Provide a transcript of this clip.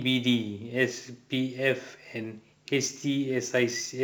B D S P F and H T S I S